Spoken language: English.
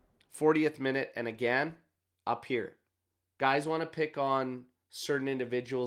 40th minute, and again, up here. Guys want to pick on certain individuals